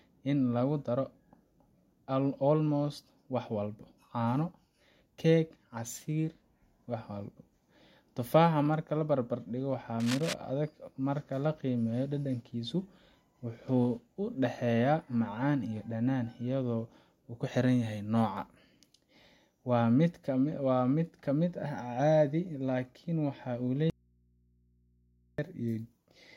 ama lagu daro almost wax walba caano, keeg, casiir, wax walbo. Tufaaxa, marka la barbar dhigo, waa miro adag marka la qaniino , dhadhankiisuna wuxuu u dhexeeyaa macaan iyo dhanaan iyadoo ku xiran nooca. Waa mid aad u caadi ah, laakiin waxa uu leeyahay dheer ayuu